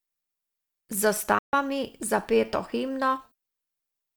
Z zastavami, zapeto himno...